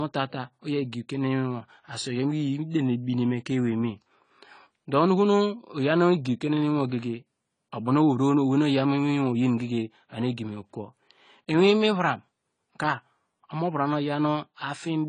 mu ta- ta oyaw egi okiene iwiwor, iyor inum nu mi derene bine mu ekein ewei me du mi na oho nu oyaw nu egi okiene iwiwor gege oyor ubow nu owei nu oyaw mu iwin wor ka mu kuwo egi. Mi iwin imivram ka omoviram nu oyaw nu afieny